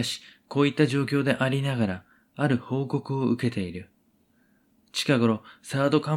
し、こういった状況でありながら、ある報告を受けている。近頃、サードカ